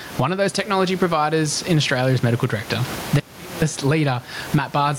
One of those technology providers in Australia is Medical Director. Their fearless leader, Matt Bardsley,